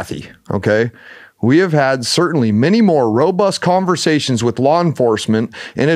Kathy. Okay. We have had certainly many more robust conversations with law enforcement in